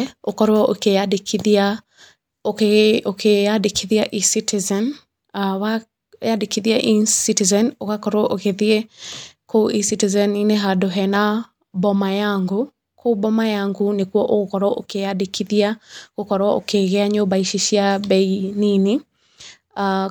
ũkorwo ũkĩandĩkithia ũkĩandĩkithia eCitizen, weyandĩkithie eCitizen ũgakorwo ũgĩthiĩ eCitizen-inĩ handũ hena Boma Yangu. Kũu Boma Yangu nĩkuo ũgũkorwo ũkĩandĩkithia gũkorwo ũkĩgĩa nyũmba ici cia mbei nini